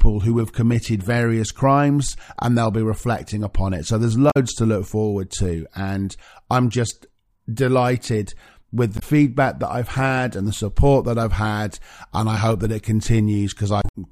who have committed various crimes and they'll be reflecting upon it. So there's loads to look forward to, and I'm just delighted with the feedback that I've had and the support that I've had, and I hope that it continues because I